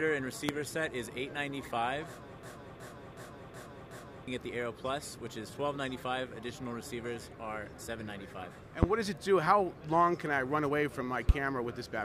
and receiver set is 895. get the Arrow Plus, which is $12.95. Additional receivers are $7.95. And what does it do? How long can I run away from my camera with this bad